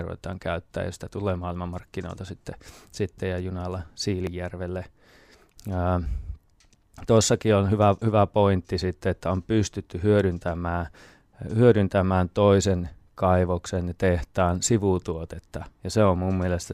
ruvetaan käyttää, ja sitä tulee maailmanmarkkinoilta sitten, sitten ja junalla Siilijärvelle. Tuossakin on hyvä, hyvä pointti sitten, että on pystytty hyödyntämään, hyödyntämään toisen kaivoksen tehtaan sivutuotetta. Ja se on mun mielestä